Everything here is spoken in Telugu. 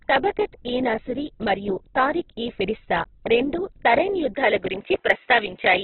తబకత్ ఇ నాసిరి మరియు తారిఖ్ ఇ ఫిరిష్తా రెండు తరైన్ యుద్ధాల గురించి ప్రస్తావించాయి.